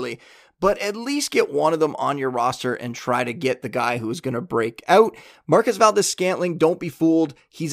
but at least get one of them on your roster and try to get the guy who is going to break out. Marquez Valdes-Scantling, don't be fooled. He's